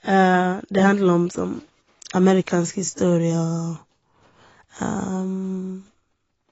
Det handler om som amerikansk historie og